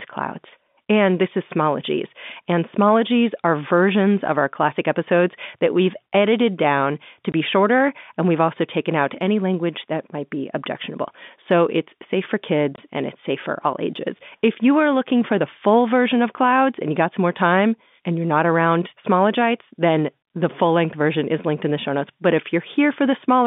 clouds. And this is Smologies. And Smologies are versions of our classic episodes that we've edited down to be shorter, and we've also taken out any language that might be objectionable. So it's safe for kids and it's safe for all ages. If you are looking for the full version of Clouds and you got some more time and you're not around Smologites, then the full length version is linked in the show notes. But if you're here for the smaller,